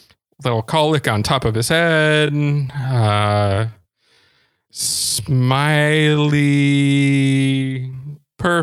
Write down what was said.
Little colic on top of his head, uh, smiley,